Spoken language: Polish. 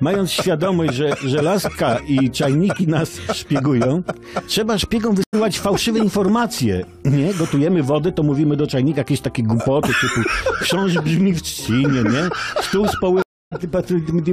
Mając świadomość, że żelazka i czajniki nas szpiegują, trzeba szpiegom wysyłać fałszywe informacje. Nie? Gotujemy wodę, to mówimy do czajnika jakieś takie głupoty typu książ brzmi w trzcinie, nie? Stół społywywany